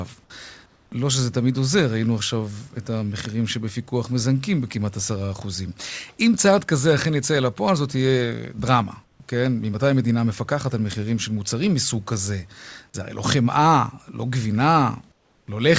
לא שזה תמיד עוזר, ראינו עכשיו את המחירים שבפיקוח מזנקים בכמעט עשרה אחוזים. אם צעד כזה אכן יצא אל הפועל, זאת תהיה דרמה, כן? ממתי המדינה מפקחת על מחירים של מוצרים מסוג כזה? זה הרי לא חמאה, לא גבינה, לא